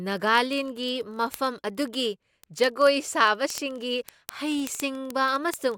ꯅꯥꯒꯥꯂꯦꯟ꯭ꯗꯒꯤ ꯃꯐꯝ ꯑꯗꯨꯒꯤ ꯖꯒꯣꯏ ꯁꯥꯕꯁꯤꯡꯒꯤ ꯍꯩꯁꯤꯡꯕ ꯑꯃꯁꯨꯡ